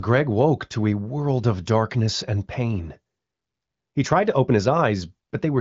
Greg woke to a world of darkness and pain. He tried to open his eyes, but they were